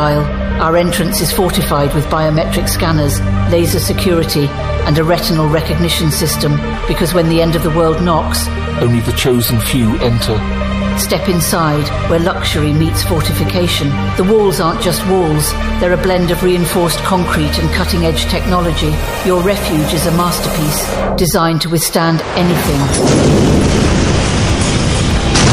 Our entrance is fortified with biometric scanners, laser security, and a retinal recognition system, because when the end of the world knocks, only the chosen few enter. Step inside, where luxury meets fortification. The walls aren't just walls, they're a blend of reinforced concrete and cutting edge technology. Your refuge is a masterpiece, designed to withstand anything.